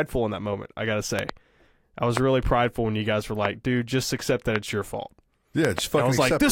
in that moment. I gotta say, I was really prideful when you guys were like, dude, just accept that it's your fault. Yeah, just fucking. And I was like, this